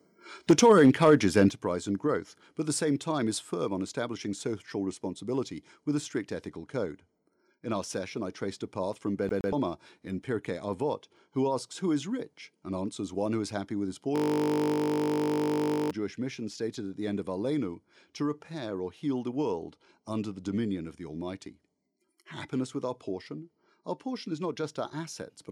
The Torah encourages enterprise and growth, but at the same time is firm on establishing social responsibility with a strict ethical code. In our session, I traced a path from Ben Zoma in Pirkei Avot, who asks who is rich and answers one who is happy with his portion, Jewish mission stated at the end of Aleinu to repair or heal the world under the dominion of the Almighty. Happiness with our portion, our portion is not just our assets, but